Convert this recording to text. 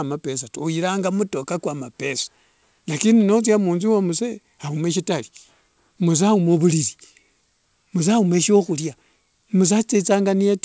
mapesa ta, oyiranga omtoka kwa mapesa lakini notsya mu inzu yo mzee ama eshitari, mzee auma ovuriri, msee auma eshiohuria, mzee atsitsanga niyetira